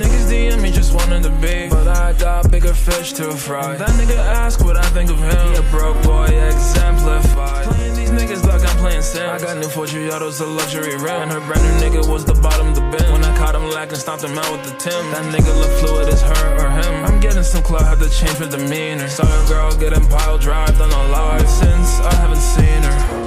Niggas DM me just wanting to be, but I got bigger fish to fry. That nigga ask what I think of him. He a broke boy, exemplified. Playing these niggas like I'm playing Sims. I got new Forgiatos, a luxury rent. And her brand new nigga was the bottom. I can stop them man with the Tim. That nigga look fluid, as her or him. I'm getting some clout, had to change her demeanor. Saw a girl getting pile drive, on a lot since I haven't seen her.